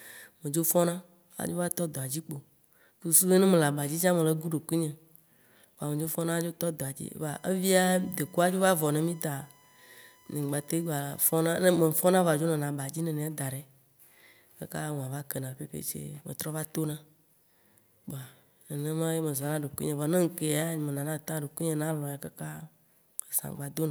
me dzo fɔ̃na adzo va tɔ doa dzi kpo ku susu be ne mele aba dzi tsã, mele gu ɖokui nye. Kpoa me dzo fɔ̃na adzo tɔ dɔa dzi. Vɔa evia ya dekua dzo va vɔ ne mì ta, nye ŋgba teŋ gba fɔ̃na, ne me fɔ̃na vɔa dzo nɔna aba dzi nenea da ɖe kaka nua va kena ƒuoƒuo ce me trɔ va tona, kpoa nenema ye me zãna ɖokuiwo nye ye ma vɔa, ne ŋu ke ya nye me nana temps ɖokuinye na alɔ̃a kaka azã gba dona